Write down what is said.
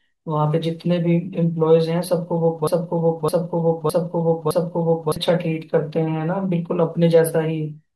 वहाँ पे जितने भी एम्प्लॉयज हैं सबको वो ब- अच्छा ट्रीट करते हैं ना बिल्कुल अपने जैसा ही